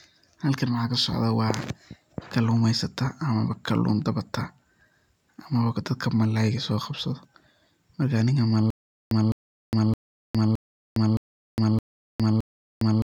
Halkan waxa kasocda wa kalumesata ama kalun qabata ama dadka malay soqabsadho, weli ninkan